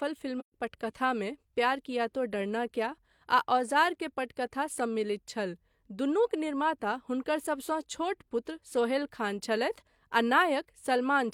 फिल्मक पटकथामे 'प्यार किया तो डरना क्या' आ 'औजार' के पटकथा सम्मिलित छल, दुनूक निर्माता हुनकर सभसँ छोट पुत्र सोहेल खान छलथि आ नायक सलमान